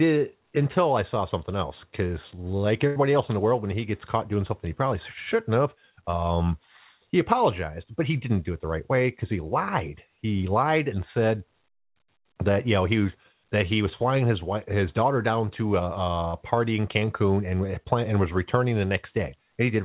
did until I saw something else because, like everybody else in the world, when he gets caught doing something he probably shouldn't have, um, he apologized, but he didn't do it the right way because he lied. He lied and said that you know he was that he was flying his wife, his daughter down to a, a party in Cancun and eh, plan, and was returning the next day. And he did